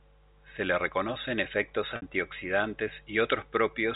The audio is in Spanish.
Se le reconocen efectos antioxidantes y otros propios